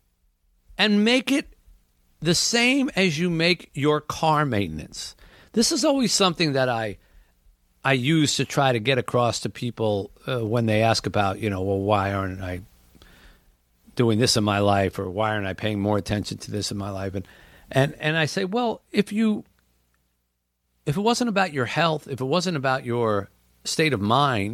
And make it the same as you make your car maintenance. This is always something that I I use to try to get across to people uh, when they ask about, you know, well, why aren't I doing this in my life or why aren't I paying more attention to this in my life? And and and I say, well, if you if it wasn't about your health, if it wasn't about your state of mind,